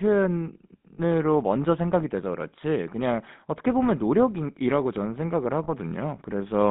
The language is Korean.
표현 으로 먼저 생각이 돼서 그렇지 그냥 어떻게 보면 노력이라고 저는 생각을 하거든요. 그래서